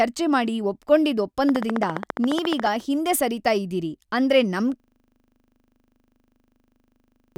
ಚರ್ಚೆ ಮಾಡಿ ಒಪ್ಕೊಂಡಿದ್ ಒಪ್ಪಂದದಿಂದ ನೀವೀಗ ಹಿಂದೆ ಸರೀತಾ ಇದೀರಿ ಅಂದ್ರೆ ನಂಬ್ಕೆನೇ ನೀವು?!